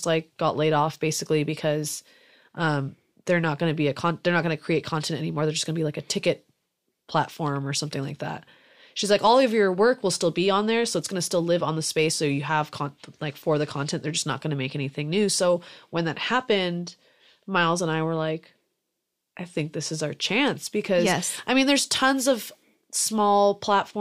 like got laid off basically because um, they're not going to be a con- they're not going to create content anymore. They're just going to be like a ticket platform or something like that." She's like, "All of your work will still be on there, so it's going to still live on the space so you have con- like for the content. They're just not going to make anything new." So when that happened, Miles and I were like, I think this is our chance because yes. I mean there's tons of small platforms